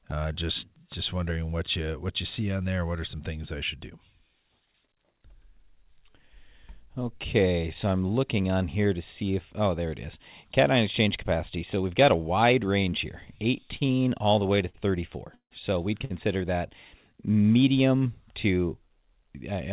Uh, just just wondering what you what you see on there. What are some things I should do? Okay, so I'm looking on here to see if oh there it is cation exchange capacity. So we've got a wide range here, 18 all the way to 34. So we'd consider that medium to uh,